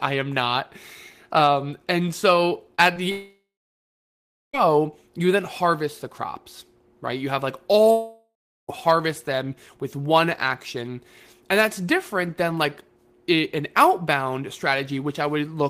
I am not. Um, and so at the grow, you then harvest the crops, right? You have like all harvest them with one action. And that's different than like an outbound strategy, which I would look